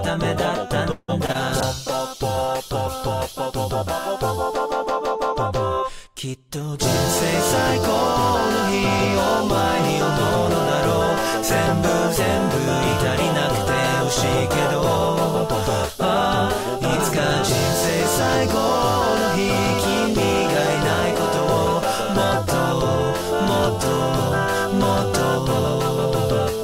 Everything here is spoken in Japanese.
ダメだったんだ Ba b きっと人生最高の日を前に思うのだろう全部全部至りなくて欲しいけどあいつか人生最高の日君がいないことをもっともっともっ